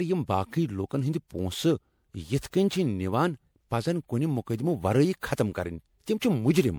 یم باقی لوٗکن ہند پونٛسہٕ یتھ کٔنۍ چھ نوان پزن کنہ مقدمہٕ ورٲے ختم کرنۍ تم چھ مجرم۔